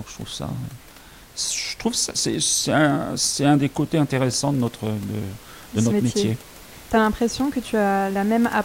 Donc je trouve ça, je trouve ça, c'est un, un, des côtés intéressants de notre, de, notre métier. métier. Tu as l'impression que tu as la même